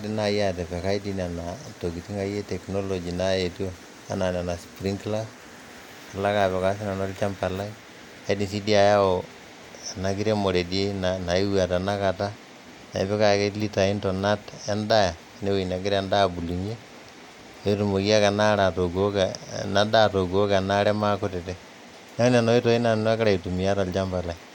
kaidim naii atipika dei nena tokitin e technology naetio anaa neena sprinkler nalo ake apikaa si nanu lelo chamba lai, aidim siia aayau ena kiremore dei naewuo tenakata naa ipik ake litaaii intunat endaa eneweji nagira indaa abulunye peetumoki ake enaare atookiokoko ena daa atook'oko enaare maa kutiti, naa nena oitoi aagira nanu aitumiya te lchamba lai.